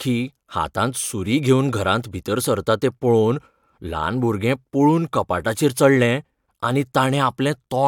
हातांत सूरी घेवन घरांत भितर सरता तें पळोवन ल्हान भुरगें पळून कपाटाचेर चडलें आनी ताणें आपलें